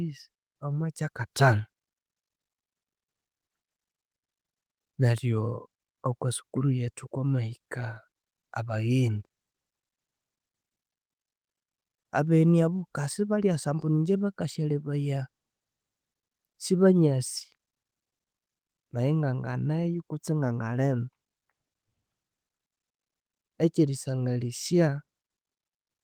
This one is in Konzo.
omokyakathanu neryo oko sukuru yethu kwamahika abagheni, abagheni abo kasibalyasa ambu nigye bakasyalebaya, sibanyasi nayinganganeyo kutse ngangalindi. Ekyerisangalisya